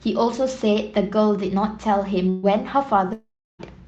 he also said the girl did not tell him when her father